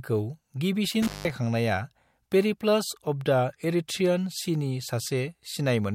गिबिसिन रायखांनाया Periplus of the' Erythraean सिनि सासे सिनायमोनै